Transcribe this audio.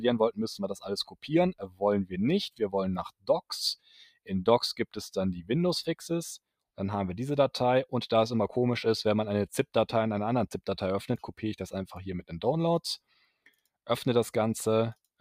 wollten, müssen wir das alles kopieren. Wollen wir nicht. Wir wollen nach Docs. In Docs gibt es dann die Windows-Fixes. Dann haben wir diese Datei und da es immer komisch ist, wenn man eine ZIP-Datei in einer anderen ZIP-Datei öffnet, kopiere ich das einfach hier mit den Downloads. Öffne das Ganze,